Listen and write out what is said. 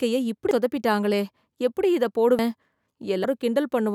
இப்படி சொதப்பிட்டாங்களே எப்படி இதப் போடுவேன், எல்லாரும் கிண்டல்